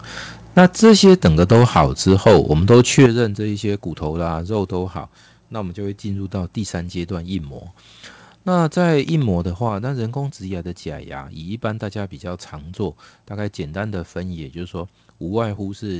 那这些等的都好之后，我们都确认这一些骨头啦、肉都好，那我们就会进入到第三阶段硬膜。那在硬膜的话，那人工植牙的假牙，以一般大家比较常做，大概简单的分，也就是说，无外乎是